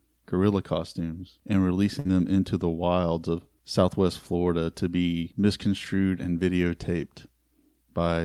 gorilla costumes, and releasing them into the wilds of southwest Florida to be misconstrued and videotaped by